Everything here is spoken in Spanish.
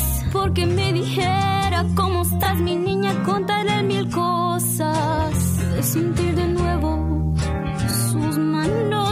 Porque me dijera cómo estás mi niña, contaré mil cosas.